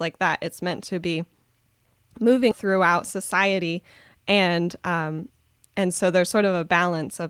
like that it's meant to be moving throughout society and um, and so there's sort of a balance of